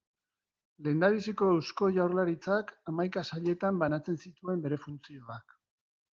Lehendabiziko Eusko Jaurlaritzak hamaika sailetan banatzen zituen bere funtzioak.